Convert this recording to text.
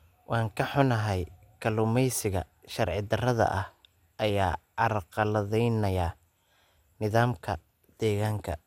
Waan ka xunahay, kalluumaysiga sharci darrada ah ayaa carqaladaynaya nidaamka deegaanka.